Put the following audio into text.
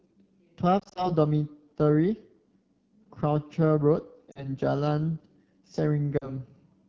Tuas South Dormitory Croucher Road Jalan Serengam